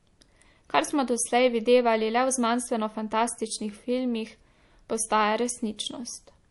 Kar smo doslej videvali le v znanstvenofantastičnih filmih, postaja resničnost.